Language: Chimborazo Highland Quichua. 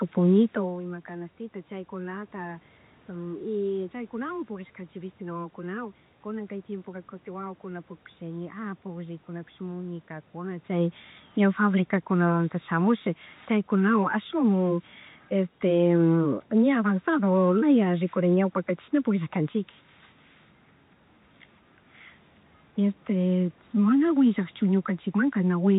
puñito ima kanastita chaykunata y chaykunawan pukllshkanchik vecina wawakunawan, kunan kay tiempoga kutin wawakunapukpish ña pugllaykunapish muñekakuna chay ña fabrikakunamunta shamush chaykunawan ashuwan este ña avanzado wawa laya rikurin ñawpa chishna pukllakanchikka, este mana wishakchu ñukanchikmanka na willak